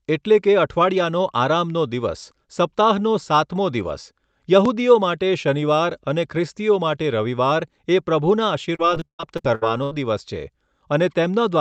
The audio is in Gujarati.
એટલે કે અઠવાડીયાનો આરામનો દિવસ સપ્તાહનો સાતમો દિવસ યહુદીઓ માટે શનીવાર અને ખ્રિસ્તિઓ માટે રવિવાર એ પ્રભુના આશિર્વાદ પ્રાપ્ત કરવાનો દિવસ છે અને તેમના